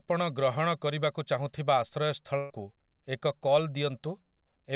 ଆପଣ ଗ୍ରହଣ କରିବାକୁ ଚାହୁଁଥିବା ଆଶ୍ରୟସ୍ଥଳକୁ ଏକ କଲ୍ ଦିଅନ୍ତୁ